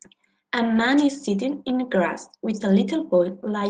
A man is sitting in grass with a little boy laying